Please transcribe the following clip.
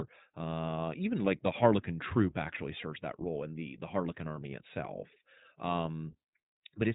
uh, even like the Harlequin Troop actually serves that role in the the Harlequin Army itself. Um, but it's